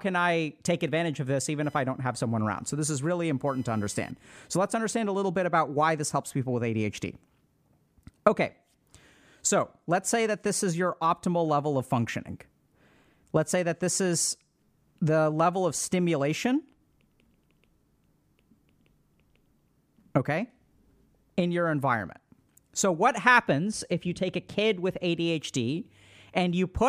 can I take advantage of this even if I don't have someone around? So, this is really important to understand. So, let's understand a little bit about why this helps people with ADHD. Okay, so let's say that this is your optimal level of functioning. Let's say that this is the level of stimulation. Okay, in your environment. So, what happens if you take a kid with ADHD and you put